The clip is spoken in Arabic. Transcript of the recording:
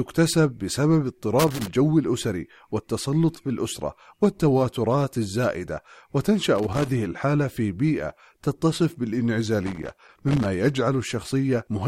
تكتسب بسبب اضطراب الجو الاسري والتسلط في الاسره والتواترات الزائده وتنشا هذه الحاله في بيئه تتصف بالانعزاليه مما يجعل الشخصيه